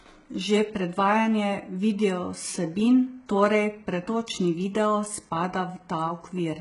Že predvajanje videovsebin, torej pretočni video, spada v ta okvir.